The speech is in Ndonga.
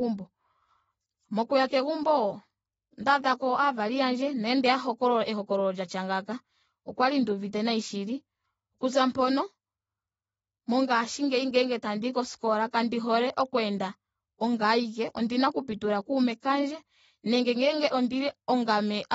kegumbo. Mokuya kegumbo ondaadha ko aavali yandje. nayo ondeya hokololela ehokololo lyafa ngaaka. Okwali nduuvite nayi shili. Okuza mpono mongaashingeyi ngele tandiyi koskola kandi hole oku enda ongame awike. ondina oku pitula kuuke kandje. nenge ngele ondili ongame